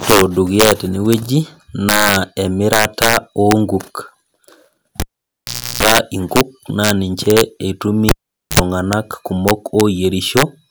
idamunot teneweji naa emirata oo nkuk taata inkuk naa ninche itumia iltung'ana kumok oyierisho